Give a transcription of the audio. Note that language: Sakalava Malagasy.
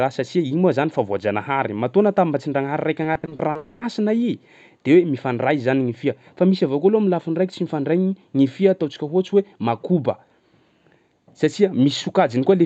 raha satsia iny moa zany fa voajanahary matoa natambatsin-dragnahary raiky agnatin'ny ranomasina i de hoe mifandray zany gny fia fa misy avao koa loha am'lafiny raiky tsy mifandray ny fia ataontsika ohatsy hoe makoba satsia misy sokajiny koa le